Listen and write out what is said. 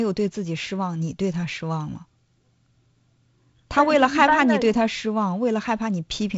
有对自己失望，你对他失望了。他为了害怕你对他失望，为了害怕你批评